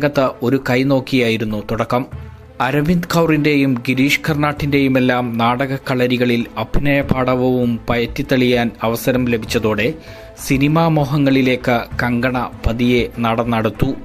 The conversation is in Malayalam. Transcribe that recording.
രംഗത്ത് ഒരു കൈനോക്കിയായിരുന്നു തുടക്കം അരവിന്ദ് കൗറിൻ്റെയും ഗിരീഷ് കർണാട്ടിൻ്റെയുമെല്ലാം നാടകക്കളരികളിൽ അഭിനയപാഠവും പയറ്റിത്തെളിയാൻ അവസരം ലഭിച്ചതോടെ സിനിമാ മോഹങ്ങളിലേക്ക് കങ്കണ പതിയെ നടന്നടത്തു